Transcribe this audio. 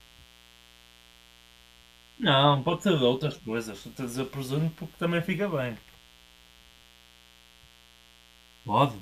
Não, pode ser de outras coisas. Estou a dizer presunto porque também fica bem. Pode,